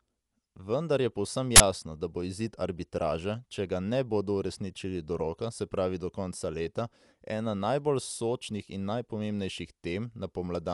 Vendar je povsem jasno, da bo izid arbitraže, če ga ne bodo uresničili do roka, se pravi do konca leta, ena najbolj sočnih in najpomembnejših tem na pomladanskih